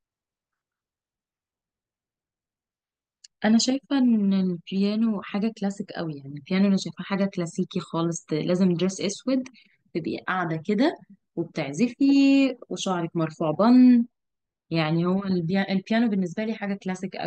انا شايفة ان البيانو حاجة كلاسيك قوي يعني البيانو انا شايفة حاجة كلاسيكي خالص ت- لازم دريس اسود تبقي قاعدة كده وبتعزفي وشعرك مرفوع بن يعني هو البيا- البيانو بالنسبة لي حاجة كلاسيك